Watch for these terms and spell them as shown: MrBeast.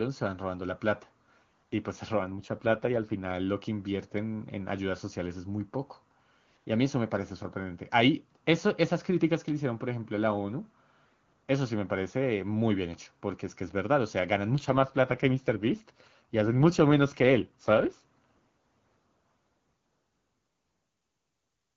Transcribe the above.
se van robando la plata. Y pues se roban mucha plata y al final lo que invierten en ayudas sociales es muy poco. Y a mí eso me parece sorprendente. Ahí, eso, esas críticas que le hicieron, por ejemplo, a la ONU, eso sí me parece muy bien hecho, porque es que es verdad, o sea, ganan mucha más plata que Mister Beast y hacen mucho menos que él, ¿sabes?